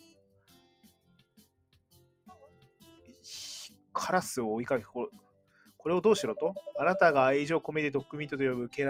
カラスを追いかけここれをどうしろとあなたが愛情込めてドッグミートと呼ぶけ